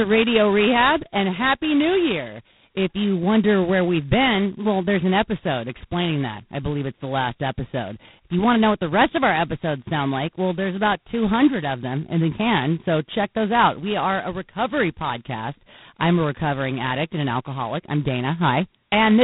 Radio Rehab and Happy New Year. If you wonder where we've been, well, there's an episode explaining that. I believe it's the last episode. If you want to know what the rest of our episodes sound like, well, there's about 200 of them in the can, so check those out. We are a recovery podcast. I'm a recovering addict and an alcoholic. I'm Dayna. Hi. And